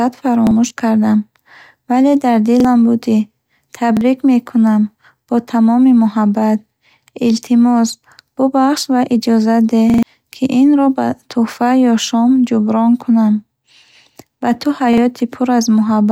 фаромӯш кардам, вале дар дилам будӣ! Табрик мекунaм бо тамоми муҳаббат! Илтимос, бубахш ва иҷоза деҳ, ки инро ба тӯҳфа ё шом ҷуброн кунам. Ба ту ҳаёти пур аз муҳаббат